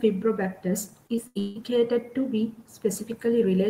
Fibrobacteres is indicated to be specifically related